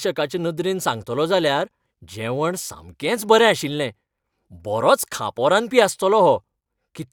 विश्लेशकाचे नदरेन सांगतलों जाल्यार जेवण सामकेंच बरें आशिल्लें. बरोच खांपो रांदपी आसतलो हो.